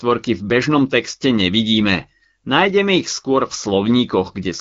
zátvorky v bežnom texte nevidíme. Nájdeme ich skôr v slovníkoch, kde